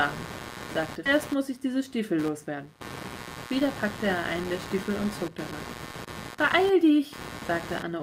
Plan, sagte zuerst muss ich diese Stiefel loswerden. Wieder packte er einen der Stiefel und zog daran. Beeil dich, sagte Anne